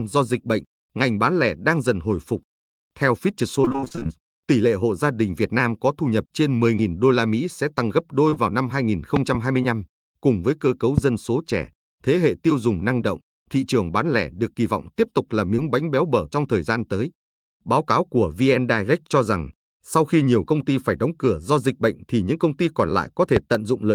do dịch bệnh, ngành bán lẻ đang dần hồi phục. Theo Fitch Solutions, tỷ lệ hộ gia đình Việt Nam có thu nhập trên 10.000 đô la Mỹ sẽ tăng gấp đôi vào năm 2025, cùng với cơ cấu dân số trẻ, thế hệ tiêu dùng năng động, thị trường bán lẻ được kỳ vọng tiếp tục là miếng bánh béo bở trong thời gian tới. Báo cáo của VN Direct cho rằng sau khi nhiều công ty phải đóng cửa do dịch bệnh thì những công ty còn lại có thể tận dụng lợi